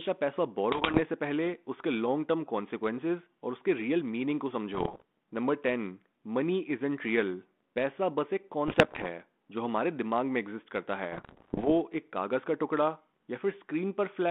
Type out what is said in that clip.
पैसा बोरो करने से पहले उसके लॉन्ग टर्म कॉन्सिक्वेंसेज और उसके रियल मीनिंग को समझो number ten money isn't real पैसा बस एक कॉन्सेप्ट है जो हमारे दिमाग में एग्जिस्ट करता है वो एक कागज का टुकड़ा या फिर स्क्रीन पर फ्लैश